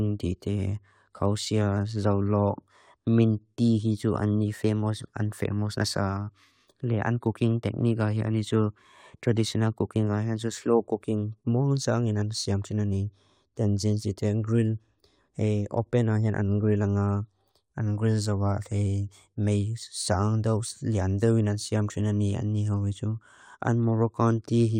tite, kausia, zaulok, mint ti hi tsu ani famous an famous nasa. Le an cooking technique ayani tsu traditional cooking ayan tsu slow cooking. Mohon sahi inan tsu siam trinania. Tenzin tsi te grill, hei open ayan an grill anga. An grill zawa hei mei saang daw liandaw inan tsu siam trinania ani hawe tsu. An morokanti hi